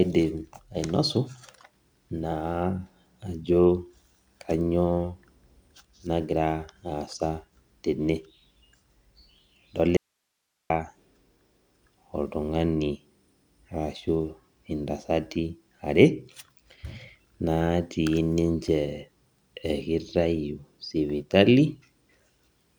kaidim ainosu naa ajo kanyio nagira aasa tene adolita oltungani ashu ntasati are natii ninye kitayu sipitali